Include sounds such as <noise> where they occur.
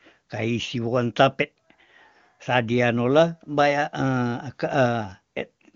kaisiwon tape sadia nola baya <hesitation> aka <hesitation> e